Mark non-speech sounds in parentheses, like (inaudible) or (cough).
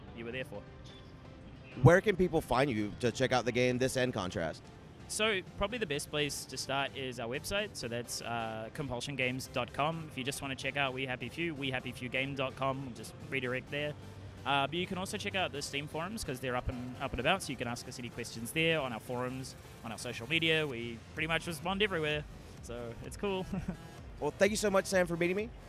you were there for. Where can people find you to check out the game This End Contrast? So probably the best place to start is our website. So that's uh, compulsiongames.com. If you just want to check out We Happy Few, wehappyfewgame.com. Just redirect there. Uh, but you can also check out the Steam forums because they're up and up and about. So you can ask us any questions there on our forums, on our social media. We pretty much respond everywhere, so it's cool. (laughs) well, thank you so much, Sam, for meeting me.